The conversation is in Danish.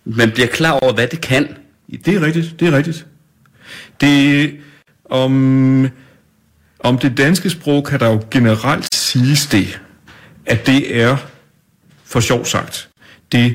man bliver klar over, hvad det kan. Det er rigtigt, det er rigtigt. Det, om, om det danske sprog kan der jo generelt siges det, at det er, for sjov sagt, det,